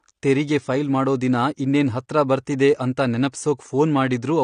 ತೆರಿಗೆ ಫೈಲ್ ಮಾಡೋ ದಿನ ಇನ್ನೇನ್ ಹತ್ರ ಬರ್ತಿದೆ ಅಂತ ನೆನಪ್ಸೋಕ್ ಫೋನ್ ಮಾಡಿದ್ರು